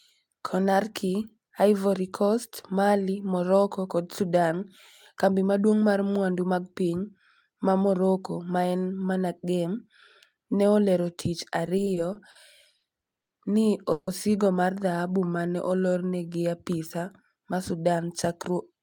konakry, Ivory kost, Mali, Moroko kod Sudan ,kambi maduong' mar mwandu mag piny ma Moroko ma en MANAGEM ne olero tich ariyo n osigo mar dhahabu mane olorne gi apisa ma Sudan